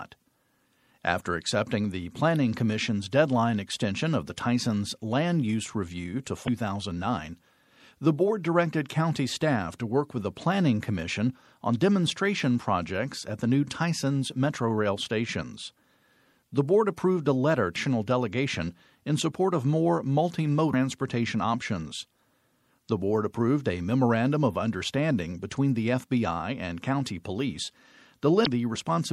After accepting the Planning Commission's deadline extension of the Tysons' land use review to fall 2009, the board directed county staff to work with the Planning Commission on demonstration projects at the new Tysons Metro Rail stations. The board approved a letter to congressional delegation in support of more multimodal transportation options. The board approved a memorandum of understanding between the FBI and county police, delineating the